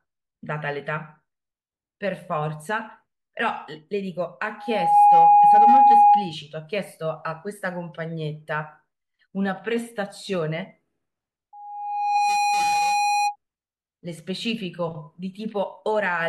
data l'età, per forza. Però le dico, ha chiesto, è stato molto esplicito, ha chiesto a questa compagnetta una prestazione sessuale, le specifico di tipo orale,